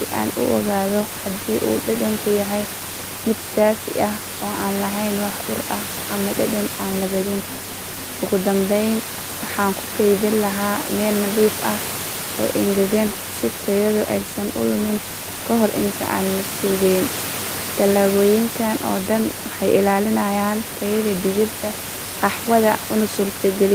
aan u ogaado haddii uu dhadhanku yahay mid saafi ah oo aan lahayn wax ur ah ama dhadhan aan la rabin. Ugu dambeyn, waxaan ku kaydin lahaa meel nadiif ah oo engegan si tayadu aysan u lumin kahor inta aan la suuqgeyn. Tallaabooyinkan oo dhan waxay ilaaliyaan tayada digirta qaxwada una suurtageliyaan